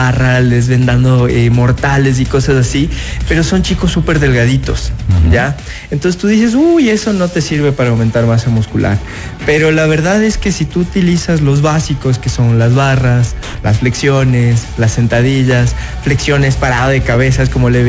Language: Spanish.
barra, les ven dando eh, mortales y cosas así, pero son chicos súper delgaditos, ¿ya? Entonces tú dices, uy, eso no te sirve para aumentar masa muscular. Pero la verdad es que si tú utilizas los básicos, que son las barras, las flexiones, las sentadillas, flexiones parado de cabezas, como le